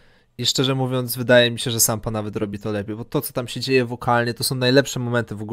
I szczerze mówiąc, wydaje mi się, że Sampa nawet robi to lepiej, bo to, co tam się dzieje wokalnie, to są najlepsze momenty w